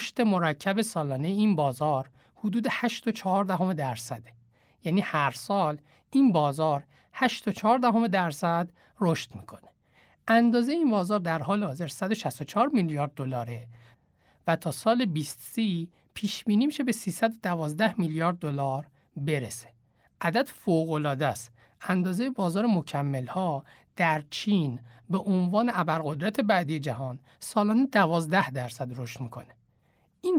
رشد مرکب سالانه این بازار حدود 8.4 درصده. یعنی هر سال این بازار 8.4 درصد رشد میکنه. اندازه این بازار در حال حاضر 164 میلیارد دلاره و تا سال 2030 پیش بینی میشه به 312 میلیارد دلار برسه. عدد فوقالعاده است اندازه بازار مکمل ها در چین به عنوان ابرقدرت بعدی جهان سالانه 12 درصد رشد میکنه. این